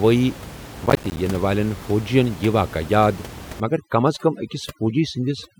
ہوٲیی وتہِ یِنہٕ والین فوجِین یہِ واقعہٕ یاد، مگر کم از کم أکِس فوجی سٕنٛدِس